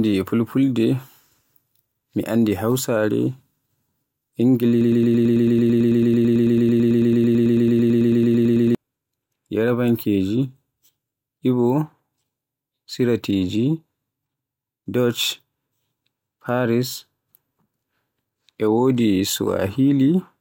Fulfulde, mi anndi hausare, ingilis, yarabankeji, ibo siratiji, duch, faris, e wodi Swahili,